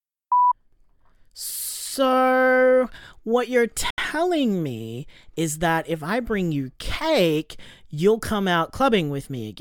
So, what you're telling me is that if I bring you cake, you'll come out clubbing with me